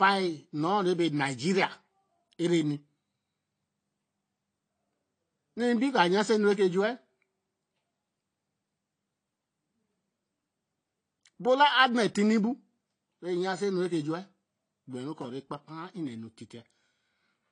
nu re be Nigeria e re nī. re gbin ko a yen si e nu reke ju wa bola a bitini bo re yen si e nure ke j̄uwa. gbere ko re kpa kpare e ne nu tite.